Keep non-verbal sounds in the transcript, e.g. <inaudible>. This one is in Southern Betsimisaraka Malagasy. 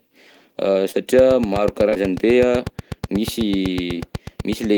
satria maro karazagny be an, misy <hesitation> misy le